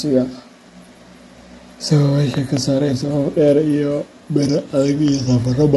isagoo meesha ka saaray safaf dhaadheer, biro adag, iyo safarro